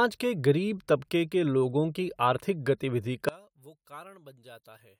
के गरीब तबके के लोगों की आर्थिक गतिविधि का वो कारण बन जाता है।